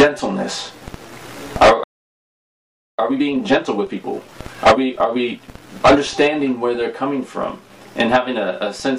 Gentleness. Are, are we being gentle with people? Are we, are we understanding where they're coming from and having a, a sense